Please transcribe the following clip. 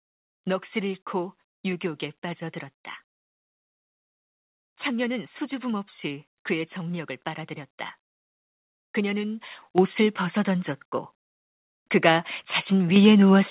넋을 잃고 유격에 빠져들었다. 창녀는 수줍음 없이 그의 정력을 빨아들였다. 그녀는 옷을 벗어던졌고 그가 자신 위에 누웠을